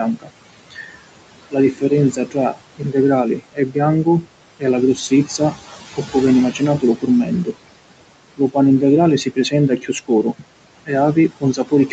bianca. La differenza tra integrali e biancu è la grussizza cu cu’ veni macinatu lu furmentu. Lu pani integrali si prisenta chiù scuru e havi un sapuri chiù forti.